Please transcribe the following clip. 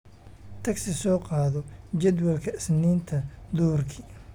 Taxi soo qaado jadwalka Isniinta duhurkii